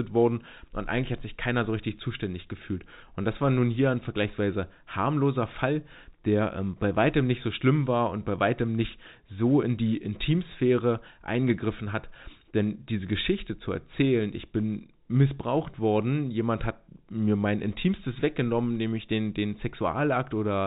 worden und eigentlich hat sich keiner so richtig zuständig gefühlt. Und das war nun hier ein vergleichsweise harmloser Fall, der ähm, bei weitem nicht so schlimm war und bei weitem nicht so in die Intimsphäre eingegriffen hat. Denn diese Geschichte zu erzählen, ich bin missbraucht worden. Jemand hat mir mein Intimstes weggenommen, nämlich den, den Sexualakt oder